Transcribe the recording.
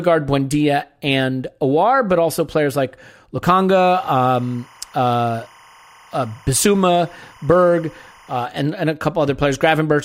Odegaard, Buendia, and Aouar, but also players like Lokonga, um, uh, uh, Bissouma, Berge, uh, and, and a couple other players, Gravenberch.